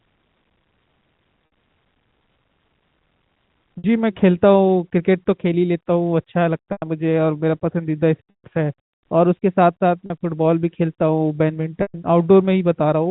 जी मैं खेलता हूँ क्रिकेट तो खेल ही लेता हूँ अच्छा लगता है मुझे और मेरा पसंदीदा स्पोर्ट्स है और उसके साथ साथ मैं फुटबॉल भी खेलता हूँ बैडमिंटन आउटडोर में ही बता रहा हूँ